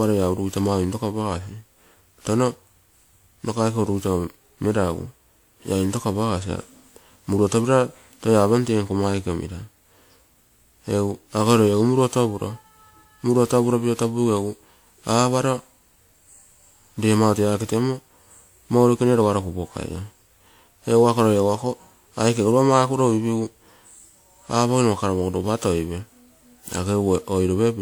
ia urugito mau intoko apagasi, tono nakaike urugito meragu ia muruotopira toi apem tee nkaa aike omere. Egu ako roi egu muruotopuro, muruotopuigu aparo tee mau tee rigga aike temmo mouekene rogaro kupokai. Egu ako loi egu aike lopa niakuru aipigu apogino mako lopaa toipe ako egu oiropepio.